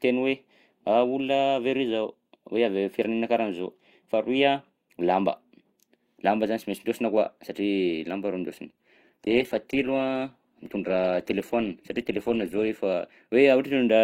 hoe ah olona avy arÿ zaho hoe avy am'firenena karahan'zao. Faharoy a lamba, lamba zany sy mainsy ndôsina koa satria lamba rô indôsina de fahatelo a mitondra telefaonina satria telefaonina zao efa hoe raha ohatra hoe hitondra